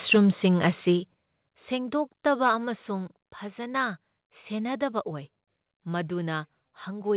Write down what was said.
ꯔꯦꯁꯠꯔꯨꯝꯁꯤꯡ ꯑꯁꯤ ꯁꯦꯡꯗꯣꯛꯇꯕ ꯑꯃꯁꯨꯡ ꯐꯖꯅ ꯁꯦꯟꯅꯗꯕ ꯑꯣꯏ, ꯃꯗꯨꯅ ꯍꯪꯒꯣꯏꯕ